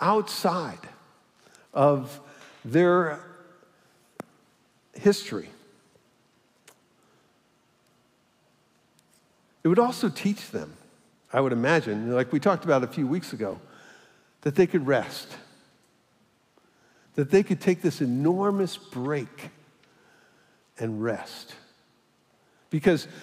outside of their history. It would also teach them, I would imagine, like we talked about a few weeks ago, that they could rest, that they could take this enormous break and rest. Because